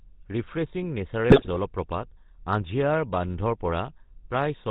refreshing natural জলপ্ৰপাত আঝিয়াৰ বান্ধৰ পৰা প্ৰায়